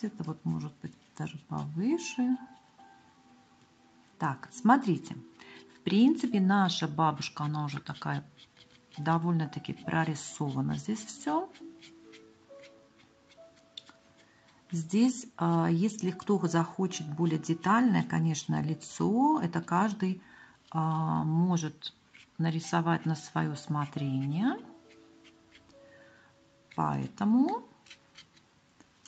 Где-то вот может быть даже повыше. Так, смотрите. В принципе, наша бабушка, она уже такая довольно-таки прорисована здесь все. Здесь, а, если кто захочет более детальное, конечно, лицо, это каждый а, может нарисовать на свое усмотрение. Поэтому